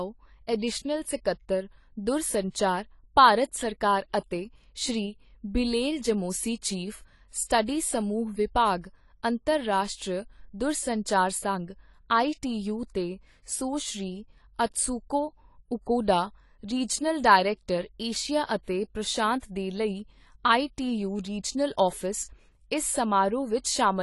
additional ਸਕੱਤਰ ਦੂਰਸੰਚਾਰ, ਭਾਰਤ ਸਰਕਾਰ ਅਤੇ Shri Bilel Jamoussi, chief, study ਸਮੂਹ ਵਿਭਾਗ, ਅੰਤਰਰਾਸ਼ਟਰੀ ਦੂਰਸੰਚਾਰ ਸੰਘ ਆਈਟੀਯੂ ਤੇ Sushri Atsuko Okuda, regional director, Asia ਅਤੇ ਪ੍ਰਸ਼ਾਂਤ ਦੇ ਲਈ ਆਈਟੀਯੂ ਰੀਜਨਲ ਆਫਿਸ, ਇਸ ਸਮਾਰੋਹ ਵਿੱਚ ਸ਼ਾਮਲ